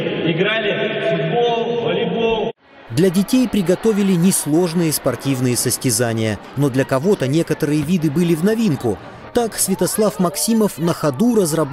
играли в футбол, волейбол, для детей приготовили несложные спортивные состязания, но для кого-то некоторые виды были в новинку. Так Святослав Максимов на ходу разработал